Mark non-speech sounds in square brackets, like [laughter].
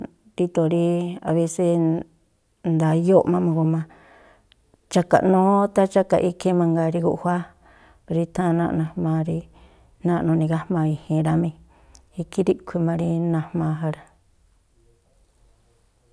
ríndo̱o rí abésé ndayóo̱ꞌ má ma̱gu̱ma chákaꞌ nótá chákaꞌ ikhí mangaa rí guꞌjuáá, [unintelligible] i̱tháa̱n náa̱ꞌ najmaa rí nuni̱gajma̱a̱ rámí, ikhí ríꞌkhui̱ má najmaa ja rá. ayá mbá motór drígóo̱ rí refrijeradór mangaa, numuu rí mañajunꞌ motór ríꞌkhui̱ rá, ndayóo̱ꞌ aguꞌ xúꞌkhui̱ rá.